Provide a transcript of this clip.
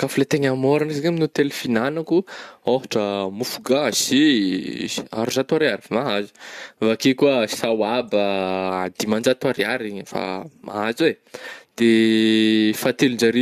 le tegna mora, izy ndray amin'ny hôtely fignanako ôhatra mofogasy eh arizato ariary mahazo avy akeo koa sawaba dimanjato ariary fa mahazo eh, de fahatelon-jareo